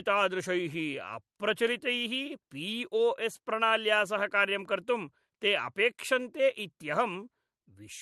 एतादृशैः अप्रचलितैः पी.ओ.एस्. प्रणाल्या सह कार्यं कर्तुं ते अपेक्षन्ते इत्यहं